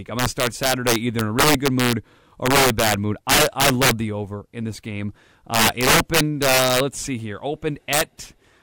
I'm going to start Saturday either in a really good mood or really bad mood. I, I love the over in this game. Uh, it opened, uh, let's see here, opened at